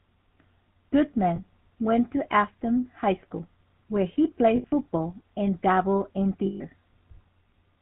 Goodman went to Affton High School, where he played football and dabbled in theater.